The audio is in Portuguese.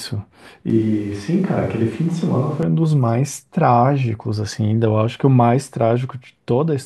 Isso. E sim, cara, aquele fim de semana foi um dos mais trágicos, assim, ainda eu acho que o mais trágico de toda a